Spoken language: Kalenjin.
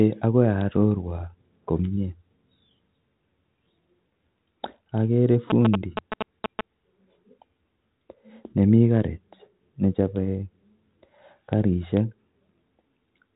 netesetai en yu akerei fundi nemi karit nechobei karishek